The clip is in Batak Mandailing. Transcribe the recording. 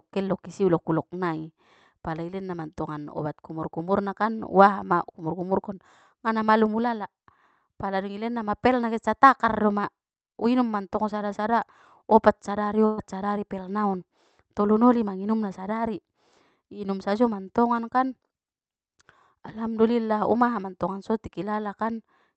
gellok-gellok i si ulok-ulok nai pala i lenna mantongan obat kumur-kumur na kan u aha ma u kumur-kumurkon ngana malum ulala pala dung ilen na ma pel na get satakar doma uinum mantong sada-sada opat sadari opat sadari pel na on tolu noli manginumna sadari i inum sajo mantongan kan, alhamdulillah um aha mantongan sotik ilala kan